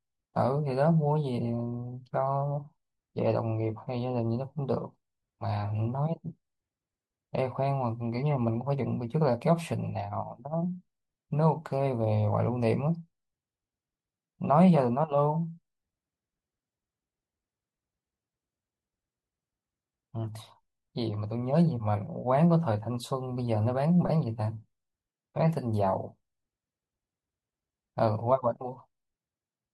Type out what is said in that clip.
ở thì đó mua gì cho về đồng nghiệp hay gia đình gì đó cũng được mà nói e khoan mà kiểu như là mình cũng phải chuẩn bị trước là cái option nào đó nó ok về quà lưu niệm á nói gia đình nó luôn ừ. gì mà tôi nhớ gì mà quán của thời thanh xuân bây giờ nó bán bán gì ta bán thịt dầu ừ qua bển mua